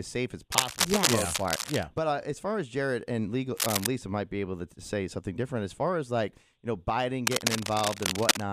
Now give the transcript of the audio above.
as safe as possible for the most part. Yeah. But uh, as far as Jared and legal, um, Lisa might be able to say something different, as far as like, you know, Biden getting involved and whatnot,